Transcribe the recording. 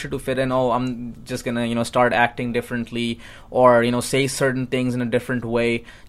to fit in oh i'm just gonna you know start acting differently or you know say certain things in a different way